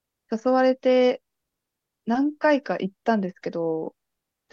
誘われて何回か行ったんですけど、で